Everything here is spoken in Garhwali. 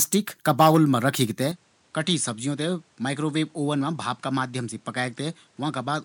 प्लास्टिक का बाउल मा रखिक थें कटी सब्जियों थें माइक्रो वेव अवन मा भाप का माध्यम से पकाये जांदू। वाँका बाद